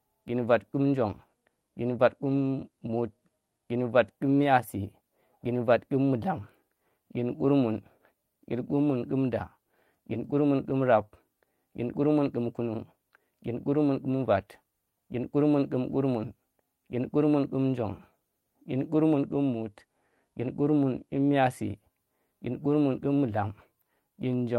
dyinvat ƙum njong, dyinvat ƙum mut dyinvat kum miyasi, dyinvat kum mullam dyinkurmun. Dyinkurmun ƙum da, dyinkurmun ƙum rab, dyinkurmun ƙum kunung dyinkurmun ƙum vat. dyinkurmun kum kurmun dyinkurmung ƙum njong dyinkurmun ƙum mut, dyinkurmun ƙum miyasi, dyinkurmun ƙum mullam, dyinjong,